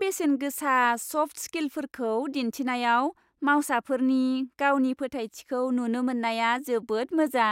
बेसेनगोसा सफ्ट स्किलफोरखौ दिन्थिनायाव मावसाफोरनि गावनि फोथायथिखौ नुनो मोननाया जोबोद मोजां।